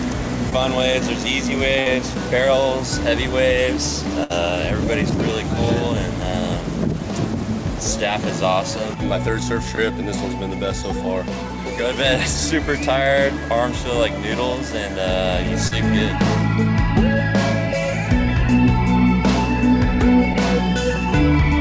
fun waves. There's easy waves, barrels, heavy waves. Uh, everybody's really cool and uh, staff is awesome. My third surf trip and this one's been the best so far. Go to bed super tired, arms feel like noodles, and uh, you sleep good.